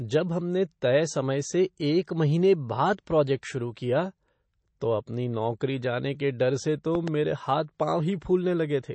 जब हमने तय समय से एक महीने बाद प्रोजेक्ट शुरू किया, तो अपनी नौकरी जाने के डर से तो मेरे हाथ पाँव ही फूलने लगे थे।